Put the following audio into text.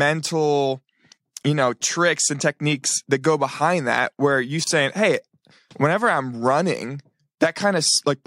mental, you know, tricks and techniques that go behind that. Where you saying, "Hey, whenever I'm running, that kind of like